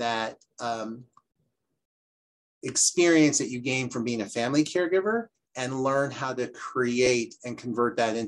that um, experience that you gain from being a family caregiver and learn how to create and convert that